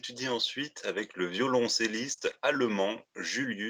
étudie ensuite avec le violoncelliste allemand Julius